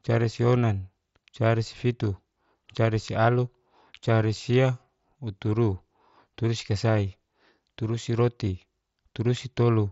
ucarisionan, ucarisifitu, ucarisialu, ucarisisia, uturu, uturuskesai, uturusiroti, uturusitolu,